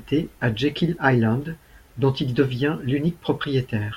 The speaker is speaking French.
à Jekyll Island, dont il devient l'unique propriétaire.